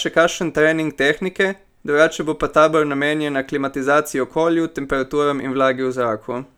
še kakšen trening tehnike, drugače pa bo tabor namenjen aklimatizaciji okolju, temperaturam in vlagi v zraku.